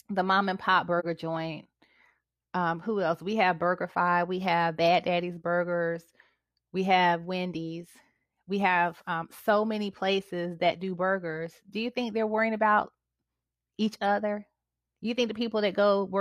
the mom and pop burger joint, um, who else? We have BurgerFi. We have Bad Daddy's Burgers. We have Wendy's. We have um, so many places that do burgers. Do you think they're worrying about each other? You think the people that go work